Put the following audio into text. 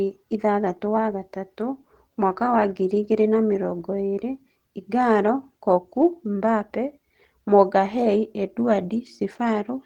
ithathatũ wa gatatu mwaka wa ngiri igĩrĩ na mĩrongoĩrĩ: Ingalo, Koku, Mbabe, Magahei, Eduadi, Cebalo,